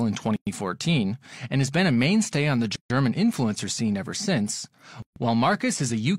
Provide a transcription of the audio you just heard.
in 2014 and has been a mainstay on the German influencer scene ever since, while Marcus is a